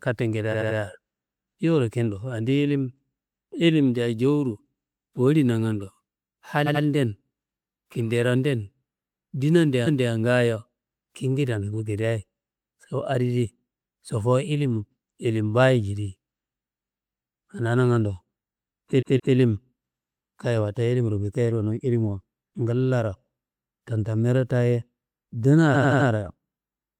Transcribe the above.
kattedea jewuro kintu, yendi ilimdea yoli nangando, halden kinderoden, ndinadea ngaayo kengeden toku ngedeayi so adi di sobowo ilim ba jidi anaa nangando, ilim, kayi watta ilimro bikeirunu, ilimuwa nglaro tantammero taye, ndunaro